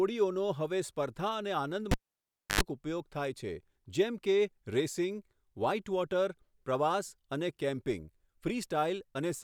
હોડીઓનો હવે સ્પર્ધા અને આનંદ વ્યાપક ઉપયોગ થાય છે, જેમ કે રેસિંગ, વ્હાઇટવોટર, પ્રવાસ અને કેમ્પિંગ, ફ્રીસ્ટાઇલ અને